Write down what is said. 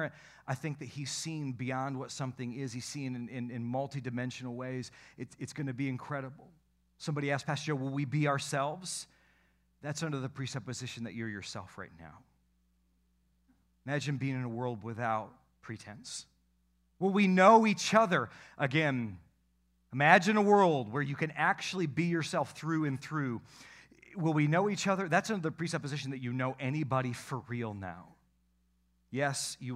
I think that he's seen beyond what something is. He's seen in, in, in multidimensional ways. It, it's going to be incredible. Somebody asked Pastor Joe, will we be ourselves? That's under the presupposition that you're yourself right now. Imagine being in a world without pretense. Will we know each other? Again, imagine a world where you can actually be yourself through and through will we know each other? That's under the presupposition that you know anybody for real now. Yes, you